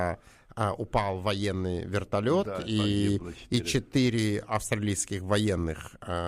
э, упал военный вертолет, да, и, и четыре австралийских военных